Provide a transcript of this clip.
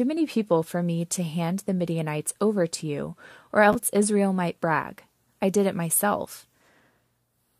many people for me to hand the Midianites over to you, or else Israel might brag. I did it myself.